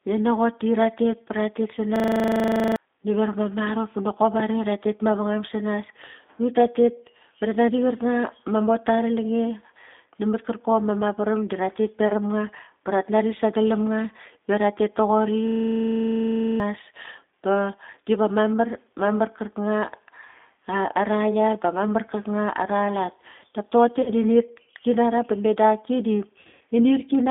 Ngian naqot di ratet paratet sanas naveram ama arot banokop are ratet mavangam sanas. Quir ta tet ba rat nari qarkanga ma mota aro lange namat kar kom ama varam da ratet peram nga ba rat nari sagalam nga va ratet toqori, sanas diva ma mar qarkanga ara yar bama mar kar kanga ara lat. Dap toqote di inirki nara ba me da ak ki di inirki na